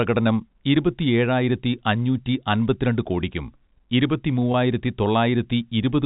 പ്രകടനം ഇരുപത്തി ഏഴായിരത്തി അഞ്ഞൂറ്റി അൻപത്തിരണ്ട് കോടിയ്ക്കും ഇരുപത്തിമൂവായിരത്തി തൊള്ളായിരത്തി ഇരുപത്